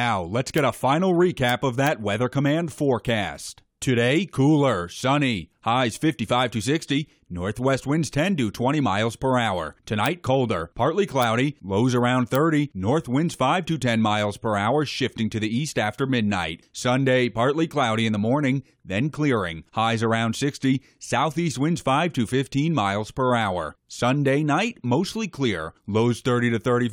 Now, let's get a final recap of that Weather Command forecast. Today, cooler, sunny. Highs 55 to 60, northwest winds 10 to 20 miles per hour. Tonight colder, partly cloudy, lows around 30, north winds 5 to 10 miles per hour shifting to the east after midnight. Sunday partly cloudy in the morning, then clearing. Highs around 60, southeast winds 5 to 15 miles per hour. Sunday night mostly clear, lows 30 to